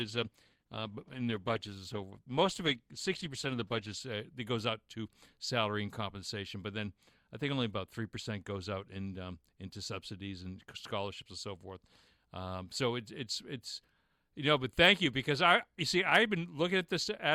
is um, uh, in their budgets and so forth. Most of it, sixty percent of the budgets that goes out to salary and compensation, but then I think only about three percent goes out in um, into subsidies and scholarships and so forth. Um, so it's it's it's you know, but thank you because I you see I've been looking at this Adam